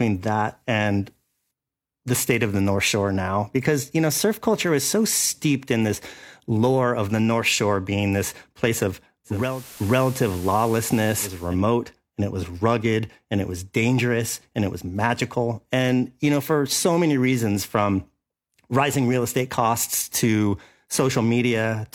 between that and the state of the North Shore now because, you know, surf culture is so steeped in this lore of the North Shore being this place of relative lawlessness and it was remote and it was rugged and it was dangerous and it was magical. And, you know, for so many reasons from rising real estate costs to social media